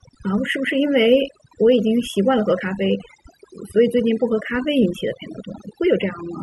然后是不是因为我已经习惯了喝咖啡，呃所以最近不喝咖啡引起的偏头痛，会有这样吗？